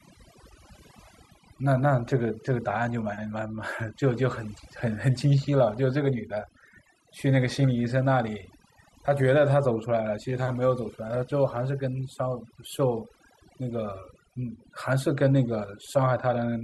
那那这个这个答案就蛮蛮蛮 就就很很很清晰了，就这个女的去那个心理医生那里，她觉得她走出来了，其实她没有走出来，她最后还是跟伤受那个嗯，还是跟那个伤害她的